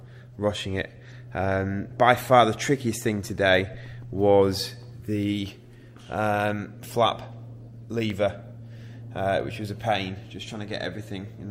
rushing it. Um, by far, the trickiest thing today was the um, flap lever, uh, which was a pain. Just trying to get everything in